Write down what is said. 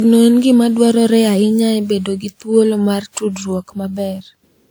en gima dwarore ahinya e bedo gi thuolo mar tudruok maber.